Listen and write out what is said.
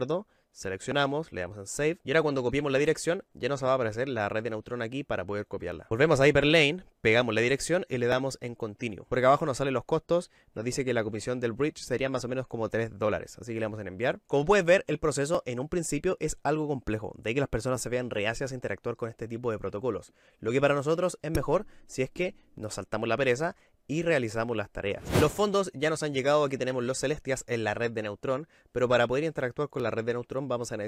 acuerdo? Seleccionamos, le damos en Save y ahora cuando copiemos la dirección ya nos va a aparecer la red de neutrón aquí para poder copiarla. Volvemos a Hyperlane, pegamos la dirección y le damos en Continue. Porque abajo nos salen los costos, nos dice que la comisión del bridge sería más o menos como 3 dólares, así que le damos en Enviar. Como puedes ver, el proceso en un principio es algo complejo, de que las personas se vean reacias a interactuar con este tipo de protocolos. Lo que para nosotros es mejor si es que nos saltamos la pereza y realizamos las tareas. Los fondos ya nos han llegado, aquí tenemos los celestias en la red de Neutron, pero para poder interactuar con la red de Neutron vamos a